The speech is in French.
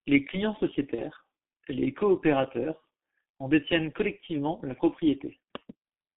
Ses clients-sociétaires, les coopérateurs, en détiennent collectivement la propriété.